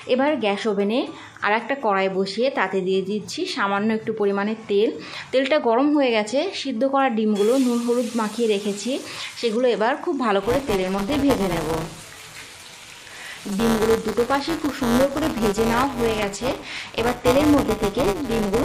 এবার গ্যাস ওভেনে আর একটা কড়াই বসিয়ে তাতে দিয়ে দিচ্ছি সামান্য একটু পরিমাণে তেল তেলটা গরম হয়ে গেছে সিদ্ধ করা ডিমগুলো নুন হলুদ মাখিয়ে রেখেছি সেগুলো এবার খুব ভালো করে তেলের মধ্যে ভেজে নেব ডিমগুলো দুটো পাশেই খুব সুন্দর করে ভেজে নেওয়া হয়ে গেছে এবার তেলের মধ্যে থেকে ডিমগুলো